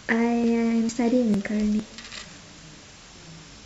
I am studying currently